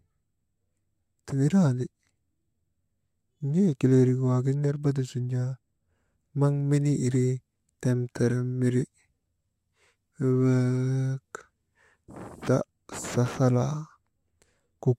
tinilandi n̰ee kileerik waagin ner bada sun jaa, maŋ menii irii temterem miri, «Hesitation» sasalaa